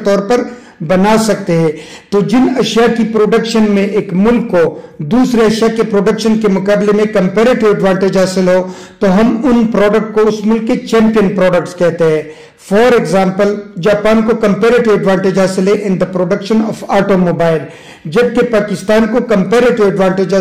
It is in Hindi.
तौर पर बना सकते हैं तो जिन अशिया की प्रोडक्शन में एक मुल्क को दूसरे अशिया के प्रोडक्शन के मुकाबले में कंपेरेटिव एडवांटेज हासिल हो तो हम उन प्रोडक्ट को उस मुल्क के चैंपियन प्रोडक्ट्स कहते हैं फॉर एग्जाम्पल जापान को कंपेरेटिव एडवांटेज हासिल है in the production of automobile जबकि पाकिस्तान को कंपेरेटिव एडवांटेज